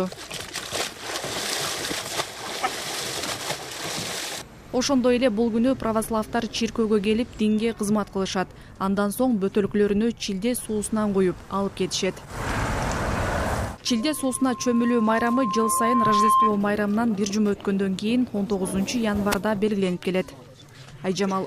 ошондой эле бул күнү православдар чиркөөгө келип динге кызмат кылышат андан соң бөтөлкөлөрүнө чилде суусунан куюп алып кетишет чилде суусуна чөмүлүү майрамы жыл сайын рождество майрамынан бир жума өткөндөн кийин он тогузунчу январда белгиленип келет айжамал